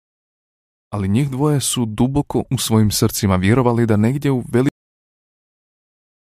Ali njih dvoje su duboko u svojim srcima vjerovali da negdje u velikom